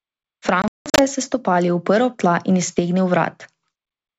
Franko se je s stopali uprl ob tla in iztegnil vrat.